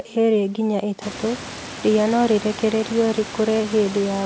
ĩlĩ nginya ĩtatũ, ria no rĩrekererio rĩkũle hĩndĩ ya